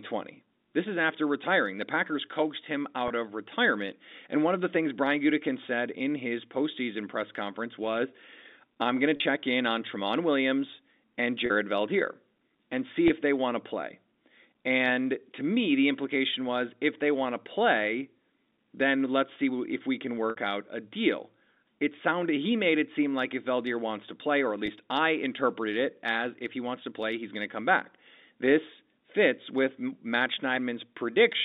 2020. This is after retiring. The Packers coaxed him out of retirement. And one of the things Brian Gutekunst said in his postseason press conference was, I'm going to check in on Tramon Williams and Jared Veldheer and see if they want to play. And to me, the implication was if they want to play, then let's see if we can work out a deal. It sounded he made it seem like if Veldheer wants to play, or at least I interpreted it as if he wants to play, he's going to come back. This fits with Matt Schneidman's prediction